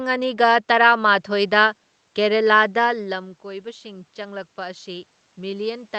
ꯑꯅꯤꯒ ꯇꯔꯥꯃꯥꯊꯣꯢꯗ ꯀꯦꯔꯥꯂꯥꯗ ꯂꯝꯀꯣꯏꯕꯁꯤꯡ ꯆꯪꯂꯛꯄ ꯑꯁꯤ ꯃꯤꯂꯤꯌꯟ ꯇꯔꯥꯒꯤ